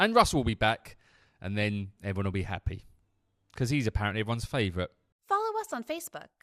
And Russell will be back, and then everyone will be happy. Because he's apparently everyone's favourite. Follow us on Facebook